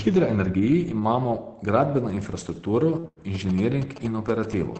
hidroenergiji imamo gradbeno infrastrukturo, inženiring in operativo.